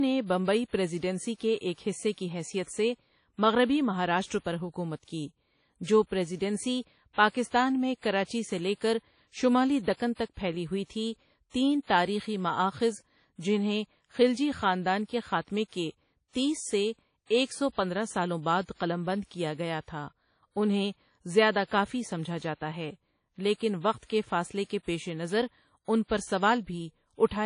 نے Bombay presidency کے ایک حصے کی حیثیت سے مغربی مہاراشٹر پر حکومت کی، جو پریسی ڈنسی پاکستان میں کراچی سے لے کر شمالی دکن تک پھیلی ہوئی تھی تین تاریخی مآخذ، جنہیں خلجی خاندان کے خاتمے کے تیس سے ایک سوپندرہ سالوں بعد قلمبند کیا گیا تھا، انہیں زیادہ کافی سمجھا جاتا ہے لیکن وقت کے فاصلے کے پیش نظر ان پرسوال بھی اٹھایا